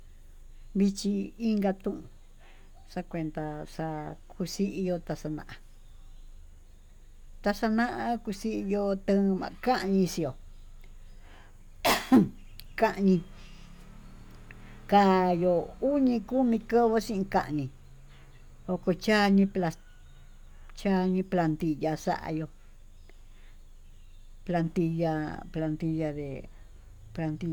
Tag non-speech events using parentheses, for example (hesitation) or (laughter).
Vichi inka tuun xakuenta xa'á uxi ihó xatama'á, taxana'akuxhi ihó en makanixhió (hesitation) káni kayó uni komi kovo'o xii kanii okocha ñii las chani plas ñaniuu plantilla xayo'ó, plantilla, plantilla de plantilla